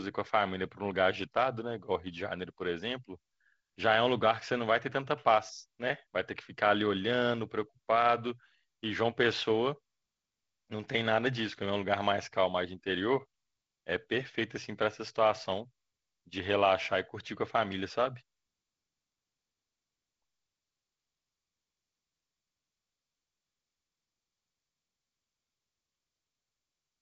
e com a família para um lugar agitado, né? Igual Rio de Janeiro, por exemplo já é um lugar que você não vai ter tanta paz, né? Vai ter que ficar ali olhando, preocupado. E João Pessoa não tem nada disso, como é um lugar mais calmo, mais de interior, é perfeito assim para essa situação de relaxar e curtir com a família, sabe?